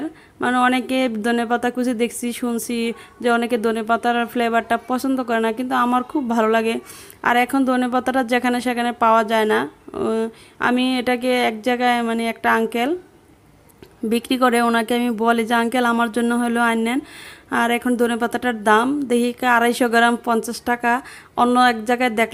মানে অনেকে ধনে পাতা কুচি দেখছি শুনছি যে অনেকে ধনে পাতার ফ্লেভারটা পছন্দ করে না কিন্তু আমার খুব ভালো লাগে আর এখন ধনে পাতাটা যেখানে সেখানে পাওয়া যায় না আমি এটাকে এক জায়গায় মানে একটা আঙ্কেল বিক্রি করে ওনাকে আমি বলি যে আঙ্কেল আমার জন্য হলো আনেন আর এখন ধনে পাতাটার দাম দেখি আড়াইশো গ্রাম পঞ্চাশ টাকা অন্য এক জায়গায় দেখলাম